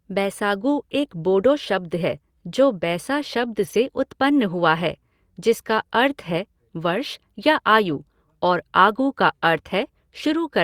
बैसागु एक बोडो शब्द है जो बैसा शब्द से उत्पन्न हुआ है, जिसका अर्थ है वर्ष या आयु, और आगु का अर्थ है शुरू